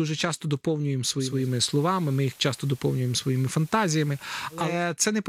дуже часто доповнюємо своїми словами, ми їх часто доповнюємо своїми фантазіями, але це